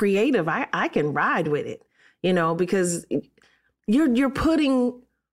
creative, I I can ride with it. You know, because you're you're putting